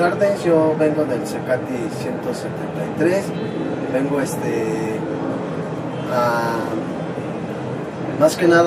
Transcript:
tardes. Yo vengo del Secati 173. Vengo este a, más que